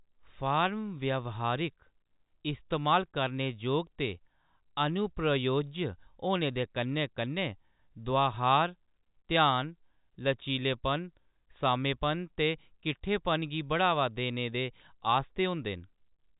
Form व्यावहारिक, इस्तेमाल करने जोग ते अनुप्रयोज्य होने दे कन्नै-कन्नै द्वाहार, ध्यान, लचीलेपन, सामेपन ते किट्ठेपन गी बढ़ावा देने दे आस्तै होंदे न।